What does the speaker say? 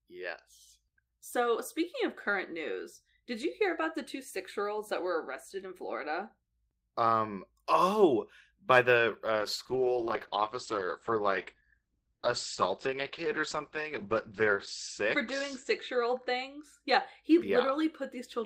Yes. So, speaking of current news, did you hear about the two six year olds that were arrested in Florida? Um, oh, by the uh, school, like, officer for, like, assaulting a kid or something, but they're six. For doing six year old things? Yeah, he yeah. literally put these children